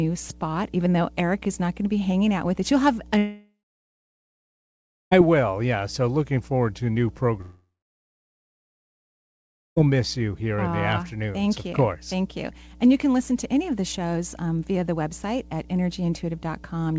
new spot, even though Eric is not going to be hanging out with it. You'll have a I will, yeah. So looking forward to new programming miss you here in uh, the afternoon. Thank you. Of course. Thank you. And you can listen to any of the shows um, via the website at energyintuitive.com.